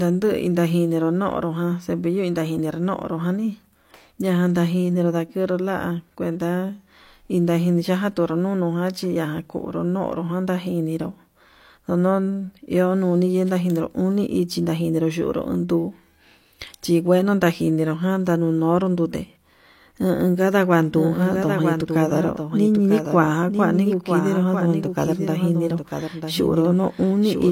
indandu itajinero nunro jan cepillo intajininró nonro jani, yan tanjininró la'a kuenta itaji yaka tunru nunu jan chiyakuru nonru jan chiyajininró ndonon iho noni ndajinero uni ichi ndajiniro nduu chingueno ndajinero nanda nunonro ndute en uun kanda huanduja yoni tuu kanaró, nini kua kuani kukikenró nodon kata kajineró xhiunru nuu uni ichi